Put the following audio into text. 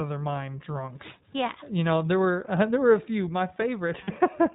of their mind drunks. Yeah. You know, there were uh, there were a few. My favorite,